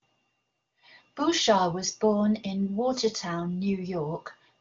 Bouchard was born in Watertown, New York